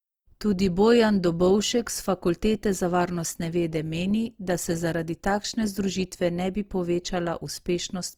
Tudi Bojan Dobovšek s Fakultete za varnostne vede meni, da se zaradi takšne združitve ne bi povečala uspešnost